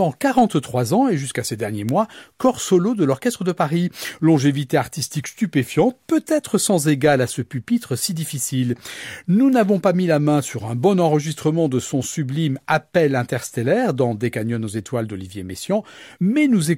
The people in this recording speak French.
43 ans et jusqu'à ses derniers mois, corps solo de l'Orchestre de Paris. Longévité artistique stupéfiante, peut-être sans égal à ce pupitre si difficile. Nous n'avons pas mis la main sur un bon enregistrement de son sublime Appel interstellaire dans Des canyons aux étoiles d'Olivier Messiaen, mais nous